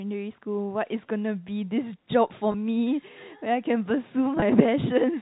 school what is going be this job for me when I can pursue my passion